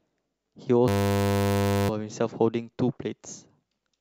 he also of himself holding two plates